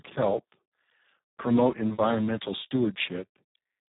health, promote environmental stewardship,